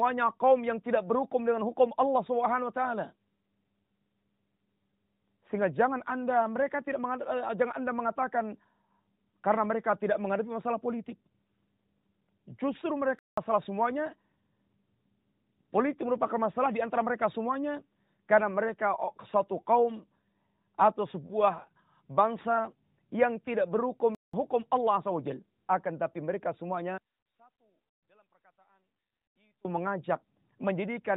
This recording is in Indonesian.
semuanya kaum yang tidak berhukum dengan hukum Allah Subhanahu wa taala. Sehingga jangan Anda mereka tidak eh, jangan Anda mengatakan karena mereka tidak menghadapi masalah politik. Justru mereka masalah semuanya, politik merupakan masalah di antara mereka semuanya. Karena mereka suatu kaum atau sebuah bangsa yang tidak berhukum hukum Allah SWT. Akan tapi mereka semuanya satu dalam perkataan itu mengajak menjadikan